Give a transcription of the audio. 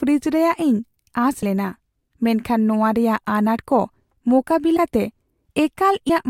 Fridge ᱨᱮᱭᱟᱜ ᱤᱧ ᱟᱥ ᱞᱮᱱᱟ ᱢᱮᱱᱠᱷᱟᱱ ᱱᱚᱣᱟ ᱨᱮᱭᱟᱜ ᱟᱱᱟᱴ ᱠᱚ ᱢᱳᱠᱟᱵᱤᱞᱟ. ᱠᱟᱛᱮ ᱮᱠᱟᱞ ᱤᱧᱟᱹᱜ